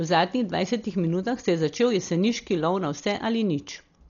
V zadnjih dvajsetih minutah se je začel jeseniški lov na vse ali nič.